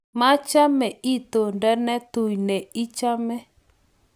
machame itondo ne tui ne ichome